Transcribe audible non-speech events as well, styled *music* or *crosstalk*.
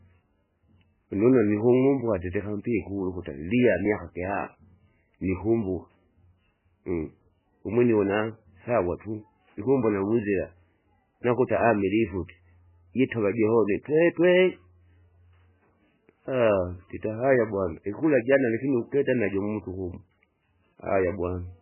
*noise* lunonwa nikung'umbuka ati tikampi ikura ukuti alia miaka kihano nikumbuka *noise* *hesitation* umwene uwona sawa tu ikumbona munzira, nakuta amilifuti, jitova jihone twee twee! *noise* *hesitation* ndita haya bwana ikura jana lakini uketa najo muntuku umu haya bwana.